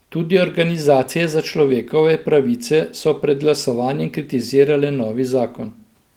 Tudi organizacije za človekove pravice so pred glasovanjem kritizirale novi zakon.